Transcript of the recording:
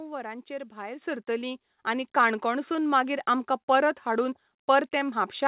वरांचेर भायर सरतलीं आनी काणकोण सून मागीर आमकां परत हाडून, परतें म्हापश्यां